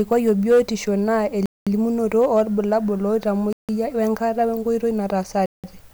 e biotisho naa elimunoto oolbulabul loltamoyiai wenkata wenkoitoi nataasate.